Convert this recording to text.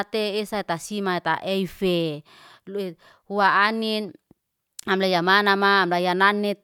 te esa tasima ta taeife. Loy hua anin amle yaman ma amlay layanete,